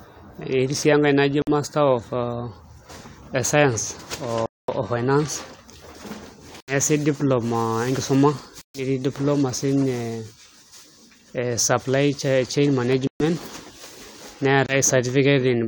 etii sii enkae naji Master of Science oo Finance neesi diploma e nkisuma netii diploma siinye e Supply Chain management neetai certificate in